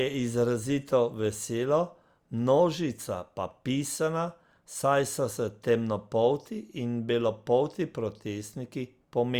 izrazito veselo, množica pa pisana, saj so se temnopolti in belopolti protestniki